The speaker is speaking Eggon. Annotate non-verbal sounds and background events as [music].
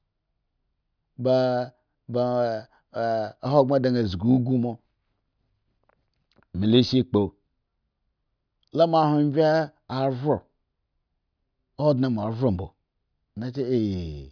[hesitation] ba ahoghre da won zgi ugu mo melu isi kpo la mohwon vye a vro odna mo vro mbo na che ah eh